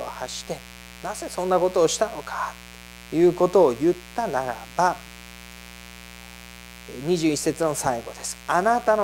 発して、なぜそんなことをしたのか、ということを言ったならば、21節の最後です。あなたの